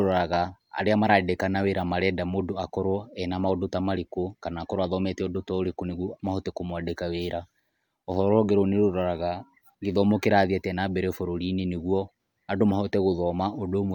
rũroraga arĩa marandikana wĩra marenda mũndũ akorwo ena maũndũ ta marĩkũ kana akorwo athomete ũndũ ta ũrĩkũ nĩgũo mahote kũmwandika wĩra. Oho rũhonge rũu nĩ rũroraga gĩthomo kĩrathiĩ atĩa na mbere bũrũri-inĩ, nĩgũo andũ mahote gũthoma ũndũ ũmwe